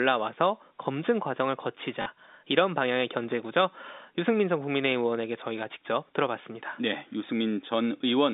올라와서 검증 과정을 거치자. 이런 방향의 견제구죠. 유승민 전국민의 의원에게 저희가 직접 들어봤습니다. 네, 유승민 전 의원